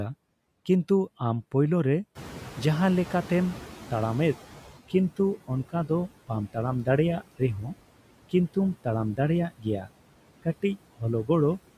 ᱠᱤᱱᱛᱩ ᱟᱢ ᱯᱳᱭᱞᱳᱨᱮ ᱡᱟᱦᱟᱸᱞᱮᱠᱟᱛᱮᱢ ᱛᱟᱲᱟᱢᱮᱫ ᱠᱤᱱᱛᱩ ᱚᱱᱠᱟ ᱫᱚ ᱵᱟᱢ ᱛᱟᱲᱟᱢ ᱫᱟᱲᱮᱭᱟᱜ ᱨᱮᱦᱚᱸ ᱠᱤᱱᱛᱩᱢ ᱛᱟᱲᱟᱢ ᱫᱟᱲᱮᱭᱟᱜ ᱜᱮᱭᱟ, ᱠᱟᱹᱴᱤᱪ ᱦᱚᱞᱚ ᱜᱚᱲᱚ